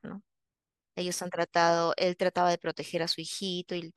¿no? Ellos han tratado, él trataba de proteger a su hijito y